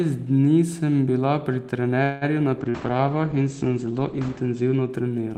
dni sem bila pri trenerju na pripravah in sem zelo intenzivno trenirala.